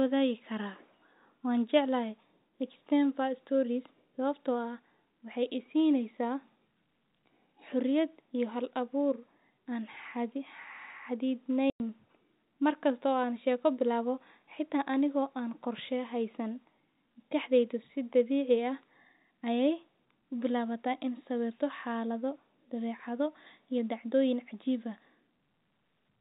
wadaagi kara. waan jeclay Extempore Story sababtoo ah waxay siineysa xuriyad iyo hal abuur aan hadi xaddidnayn, markasta oo aan sheeko bilaabo xitaa anigo aan qorshe aysan. Maskaxdeedu si dabiici ah ayay ku bilaabata in sawirto xaallado, dabeecado iyo dacdooyin cajiiba.